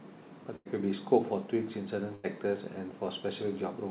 but there could be scope for tweaks in certain sectors and for specific job